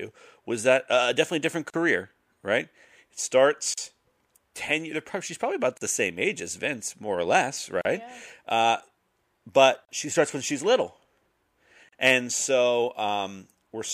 two was that uh, definitely a different career, right? It starts ten years. She's probably about the same age as Vince, more or less, right? Yeah. Uh, but she starts when she's little, and so um, we're